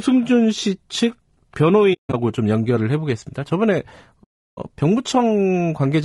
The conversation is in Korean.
유승준 씨 측 변호인하고 좀 연결을 해보겠습니다. 저번에 병무청 관계자와